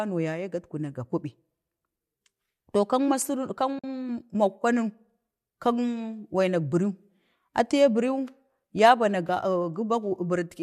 kono ya ye, ga kuɓi, to kamma siri, kam ma kwanu, kang, wainak biruv ateyee biri u ya bana, oo gubau biritki,